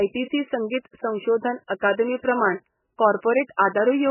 ITC Sangeet संशोधन academy प्रमाण, corporate आदारूय